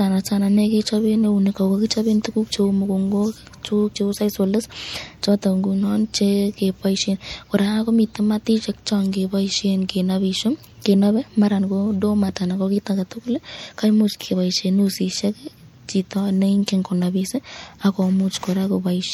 sana sana inee kechoben eunek ak ko kichoben tukuk cheuu mukung'ok, tukuk cheuu sisal, choton ing'unon chekeboishen, kora komiten matishek chon keboishen kenobishe, kenobe maran ko domat anan ko kiit aketukul imuch keboishen usishek chito neingen kobois akomuch kora koboishen,